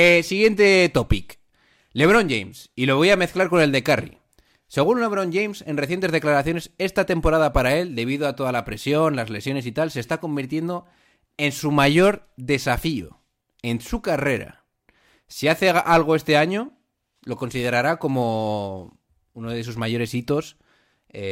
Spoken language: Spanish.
Eh, siguiente topic: LeBron James. Y lo voy a mezclar con el de Curry. Según LeBron James, en recientes declaraciones, esta temporada para él, debido a toda la presión, las lesiones y tal, se está convirtiendo en su mayor desafío, en su carrera. Si hace algo este año, lo considerará como uno de sus mayores hitos